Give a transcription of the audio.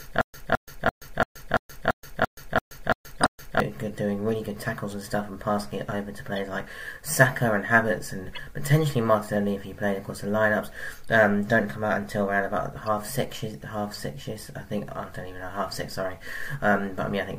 doing, doing really good tackles and stuff and passing it over to players like Saka and Havertz and potentially Martinelli if he plays course, the lineups. Um, don't come out until around about half six, half six, I think. I don't even know, half six, sorry. Um, but I mean, I think